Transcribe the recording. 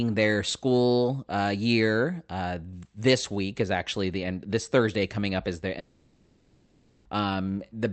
their school uh, year uh, this week. Is actually the end. This Thursday coming up is the Um, the